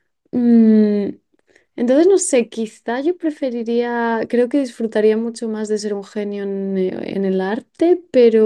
Mm, entonces, no sé, quizá yo preferiría, creo que disfrutaría mucho más de ser un genio en, eh, en el arte, pero